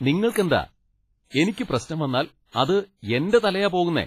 നിങ്ങൾക്കെന്താ? എനിക്ക് പ്രശ്നം വന്നാൽ അത് എന്റെ തലയാ പോകുന്നെ.